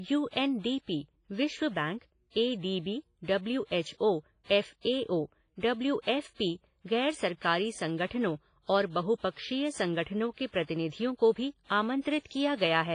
you N D P, विश्व bank, A D B, W H O, F A O, W F P, गैर सरकारी संगठनों और बहुपक्षीय संगठनों के प्रतिनिधियों को भी आमंत्रित किया गया